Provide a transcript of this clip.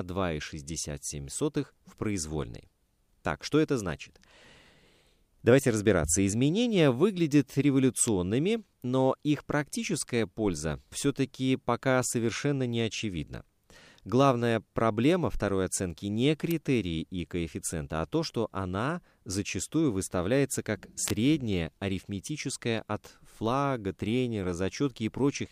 2,67 в произвольной. Так, что это значит? Давайте разбираться. Изменения выглядят революционными, но их практическая польза все-таки пока совершенно не очевидна. Главная проблема второй оценки не критерии и коэффициента, а то, что она зачастую выставляется как средняя арифметическая от флага, тренера, зачетки и прочих